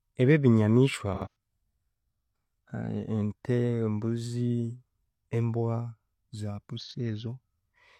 ebi- ebinyamiishwa e- ente, embuzi, embwa, za pusi ezo